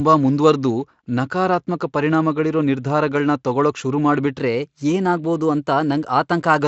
ಮುಂದ್ವರ್ದು ನಕಾರಾತ್ಮಕ ಪರಿಣಾಮಗಳಿರೋ ನಿರ್ಧಾರಗಳ್ನ ತಗೊಳಕ್ ಶುರುಮಾಡ್ಬಿಟ್ರೆ ಏನಾಗ್ಬೋದು ಅಂತ ನಂಗ್ ಆತಂಕ